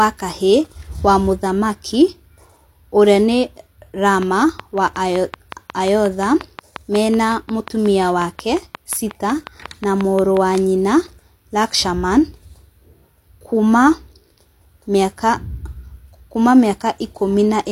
wa kahĩĩ wa mũthamaki ũrĩa ni Rama wa Ayodha, mena mũtumia wake Sita na mũrũ wa nyina Lakshmana kuma mĩaka ikũmi na